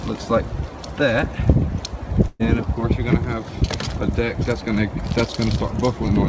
it looks like that then of course you're going to have a deck that's going to that's going to start buckling on